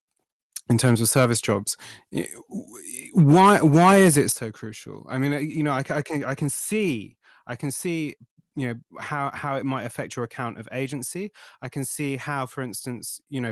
in terms of service jobs why why is it so crucial i mean uh, you know I, I, can i can see i can see you know how how it might affect your account of agency i can see how for instance you know